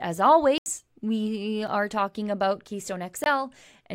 as always, we are talking about Keystone XL and